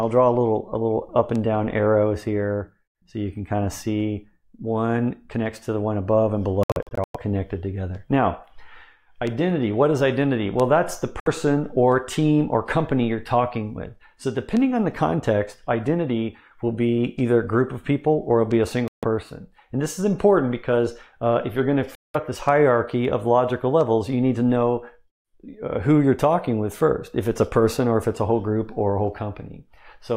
I'll draw a little, a little up and down arrows here so you can kind of see one connects to the one above and below it. They're all connected together. Now, identity. What is identity? Well, that's the person or team or company you're talking with. So depending on the context, identity will be either a group of people or it'll be a single person. And this is important because uh, if you're going to figure out this hierarchy of logical levels, you need to know uh, who you're talking with first, if it's a person or if it's a whole group or a whole company. So